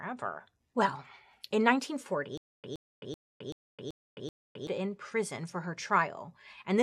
forever. Well, in 1940, in prison for her trial. And